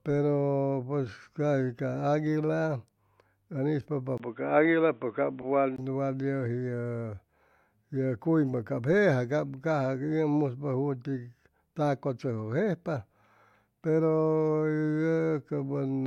pero pues caji ca aguila ʉn ispʉcpapʉ ca aguila cap wat yʉji ye cuymʉ cap jeja cap caja ig musp juti tza cʉchʉcjʉ jejpa pero cap ʉn